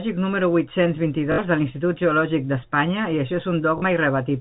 número huit-cents vint-i-dos de l'Institut Geològic d'Espanya, i això és un dogma irrebatible.